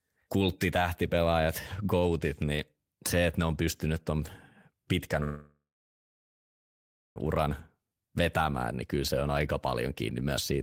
kulttitähtipelaajat, goatit, niin se, että ne on pystynyt ton pitkän uran vetämään, niin kyllä se on aika paljon kiinni myös siitä,